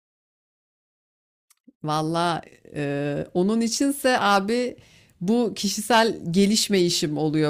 Valla e, onun içinse abi bu kişisel gelişme işim oluyor